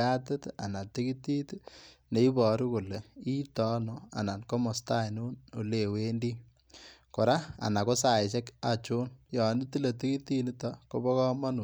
katiit ii anan tikitiit neibaruu kole iite ano anan komosta ainon ole wendii anan ko sait ainoon yaan itile tikitiit nitoon koba kamanut